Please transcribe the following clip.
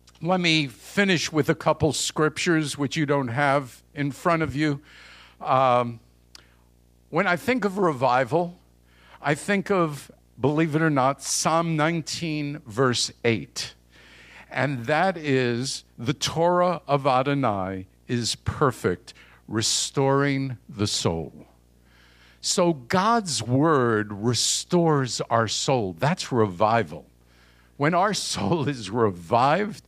let me finish with a couple scriptures which you don't have in front of you. Um, when I think of revival, I think of, believe it or not, Psalm 19, verse 8. And that is the Torah of Adonai is perfect, restoring the soul. So God's word restores our soul. That's revival. When our soul is revived,